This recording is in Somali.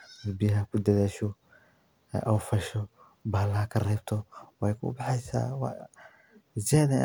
biya kudadhasho oo fasho bahalaha kareebto wey kubaxeysa zaid